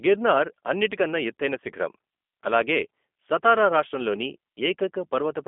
గిర్నార్ అన్నిటికన్నా ఎత్తైన శిఖరం, అలాగే సతారా రాష్ట్రంలోని ఏకైక పర్వతప్రాంత